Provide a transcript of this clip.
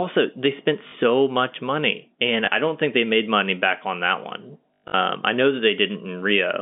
also they spent so much money, and I don't think they made money back on that one. Um, I know that they didn't in Rio,